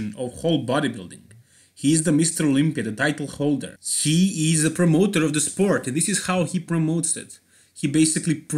of whole bodybuilding. He is the Mr. Olympia, the title holder. He is a promoter of the sport, and this is how he promotes it. He basically